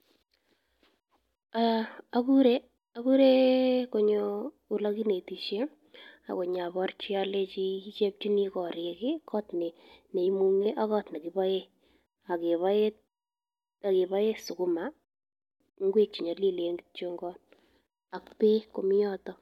Okure konyo olekinetishen ak konyoborchi olenchi kichopchin korik koot neimung'e ak koot nekiboen ak keboen sukuma, ing'wek chenyolilen kitio en koo ak beek komiyoto.